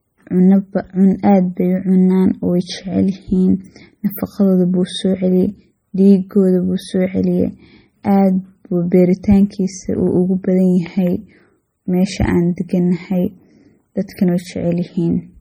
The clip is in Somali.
aad bey uu cuuna jecelyihin nafaqadoda bu socelini digoda ay usocelini aad bu beritankisa ogubadan yahay meesha an daganahay dadka wey jecel yihin.